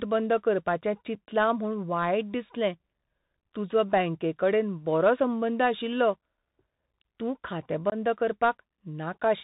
बंद करपाचें चिंतलां म्हूण वायट दिसलें. तुजो बँकेकडेन बरो संबंद आशिल्लो, तूं खातें बंद करपाक नाका